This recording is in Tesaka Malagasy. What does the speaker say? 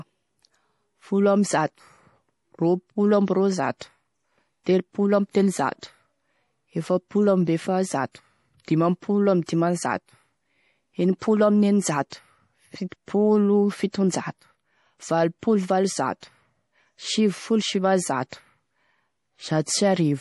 folo ambizato, roapolo ambe roanzato, telopolo ambe telozato, efapolo ambe efa zato, dimampolo ambe dimanzato, enipolo amin'enizato, fitopolo ambe fitozato, valopolo valonzato, sivy folo sivanzato, zato sy arivo.